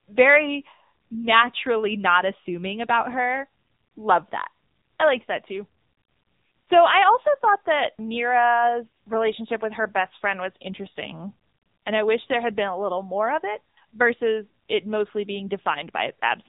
very naturally not assuming about her. Love that. I liked that too. So I also thought that Nira's relationship with her best friend was interesting, and I wish there had been a little more of it versus it mostly being defined by its